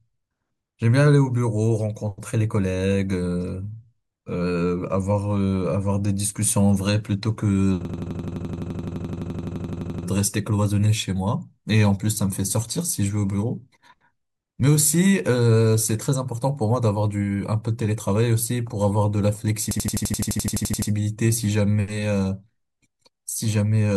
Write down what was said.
j'aime bien aller au bureau, rencontrer les collègues, euh, euh, avoir, euh, avoir des discussions en vrai plutôt que de rester cloisonné chez moi. Et en plus, ça me fait sortir si je vais au bureau. Mais aussi, euh, c'est très important pour moi d'avoir du un peu de télétravail aussi pour avoir de la flexibilité si jamais euh, si jamais euh,